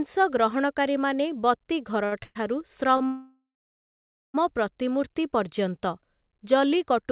ଅଂଶଗ୍ରହଣକାରୀମାନେ ବତୀଘରଠାରୁ ଶ୍ରମ ପ୍ରତିମୂର୍ତ୍ତି ପର୍ଯ୍ୟନ୍ତ 'ଜଲ୍ଲିକଟ୍ଟୁକୁ